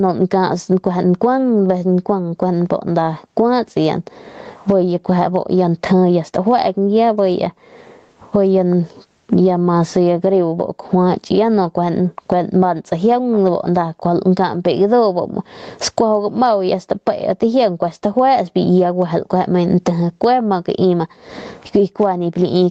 no lankas nkuan bu nda kuas ya ntje stjuen be ya mas gariu mas cajuch ya no kue lmans ijiaun nda kuaju lpi bi gadu spiin bi gmau stajuesp ijiun y be ya guejel lme lanteje y kue nip lae